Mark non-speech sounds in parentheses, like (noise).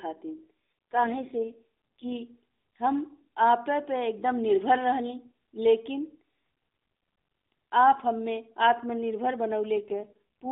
खातिर। काहे से कि हम (hesitation) आपे पे एकदम निर्भर रहली, लेकिन आप हम्मे आत्मनिर्भर बनावे के